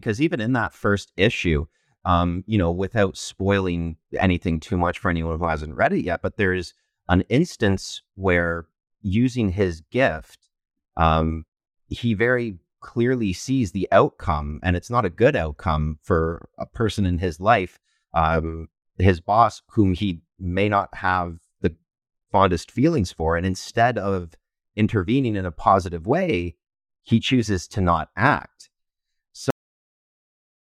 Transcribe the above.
because even in that first issue, um, you know, without spoiling anything too much for anyone who hasn't read it yet, but there's an instance where using his gift, um, he very clearly sees the outcome, and it's not a good outcome for a person in his life. Um, his boss, whom he may not have the fondest feelings for, and instead of intervening in a positive way, he chooses to not act. So is